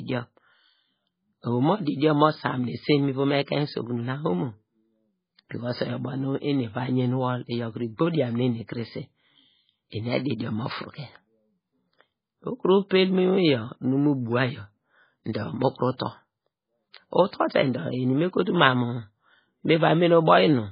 diom owei mo di idiom mo samine esen mu ekem usokun na omo oyor ubo nu eni eva yen wol, iyor kuru igbe diam neni krese eni edi idiom ofuruke ukuru pale mu inwin iyor mu bua yor do mu kuru tor ukuru tor te dor eni me kotu mam mu miva mene ubo enu